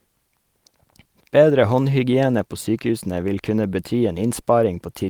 Bedre håndhygiene på sykehusene vil kunne bety en innsparing på